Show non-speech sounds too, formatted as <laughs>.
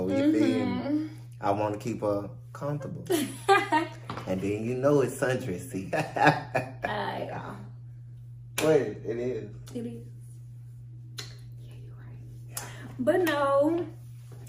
you mm -hmm. feel me? Mm-hmm. I want to keep her comfortable, <laughs> and then you know it's sundress See. <laughs> It is. It is. Yeah, you're right. But no,